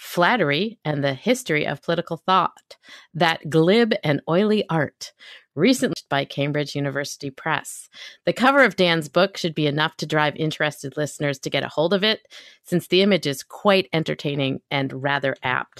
Flattery and the History of Political Thought That Glib and Oily Art, recently by Cambridge University Press. The cover of Dan's book should be enough to drive interested listeners to get a hold of it, since the image is quite entertaining and rather apt